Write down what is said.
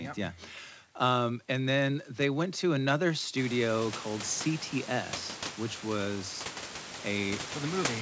yep. yeah. Um, and then they went to another studio called CTS, which was a for the movie,